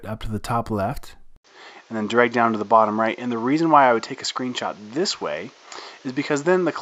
up to the top left and then drag down to the bottom right. And the reason why I would take a screenshot this way is because then the